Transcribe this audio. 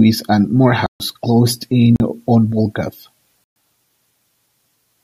and Moorhouse closed in on Volkov.